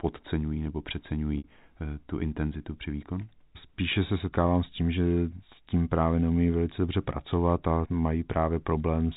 podceňují nebo přeceňují tu intenzitu při výkonu? Spíše se setkávám s tím, že s tím právě neumí velice dobře pracovat a mají právě problém